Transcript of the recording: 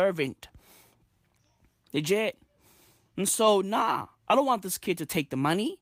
servant. Legit. And so, nah, I don't want this kid to take the money.